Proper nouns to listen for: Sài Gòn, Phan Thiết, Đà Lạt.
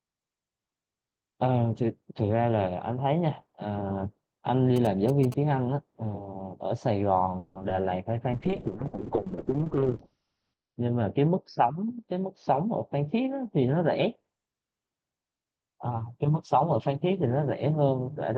Ờ, thì, thực ra là anh thấy nha ờ, anh đi làm giáo viên tiếng Anh á ờ, ở Sài Gòn Đà Lạt hay Phan Thiết thì nó cũng cùng một cái mức lương nhưng mà cái mức sống cái mức sống ở Phan Thiết á, thì nó rẻ à, cái mức sống ở Phan Thiết thì nó rẻ hơn ở